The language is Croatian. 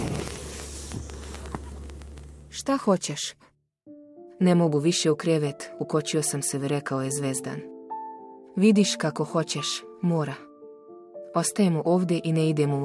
Šta hoćeš? Ne mogu više u krevet, ukočio sam se, rekao je zvezdan. Vidiš kako hoćeš, mora. Ostajemo ovdje i ne idemo